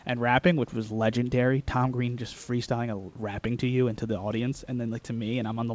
and rapping, which was legendary. Tom Green just freestyling and rapping to you and to the audience and then like to me, and I'm on the